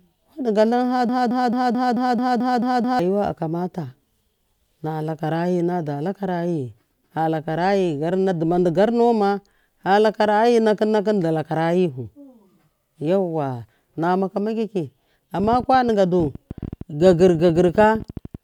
fa digalim ruyuwa akamata nalakaraayi nada lakurayi nalakarayi dimadi garnoma nalarayi nakin nakin di laka rayihu yauwa namaka makyakyi amma kadiyadu gagirgagirka